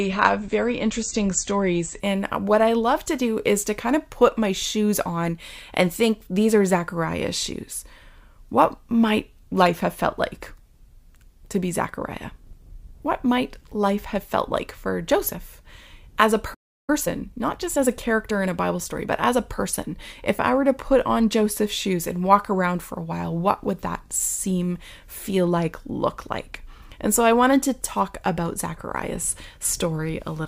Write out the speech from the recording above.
have very interesting stories. And what I love to do is to kind of put my shoes on and think these are Zachariah's shoes. What might life have felt like to be Zachariah? What might life have felt like for Joseph as a person, not just as a character in a Bible story, but as a person? If I were to put on Joseph's shoes and walk around for a while, what would that seem, feel like, look like? And so I wanted to talk about Zachariah's story a little